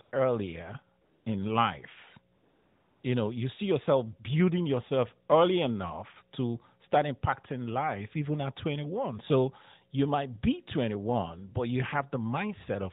earlier in life you know you see yourself building yourself early enough to start impacting life even at 21 so you might be 21 but you have the mindset of